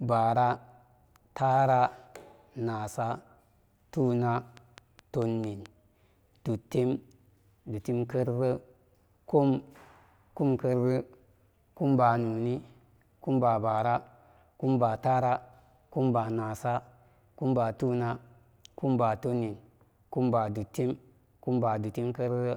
Báára táára náása tuna tunnin duttim duttim kerere kum kum kerere kumbáá nóóni kumbáá báára kumbáá táára kumbáá náása kumbáá tuna kumbáá tunnin kumbáá duttim kumbáá duttim kerere